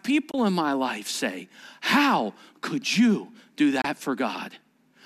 people in my life say, How could you do that for God?